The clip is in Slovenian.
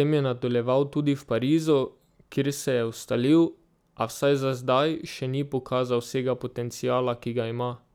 tem je nadaljeval tudi v Parizu, kjer se je ustalil, a, vsaj za zdaj, še ni pokazal vsega potenciala, ki ga ima.